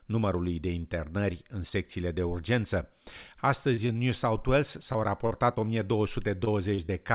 numărului de internări în secțiile de urgență. Astăzi în New South Wales s-au raportat 1220 de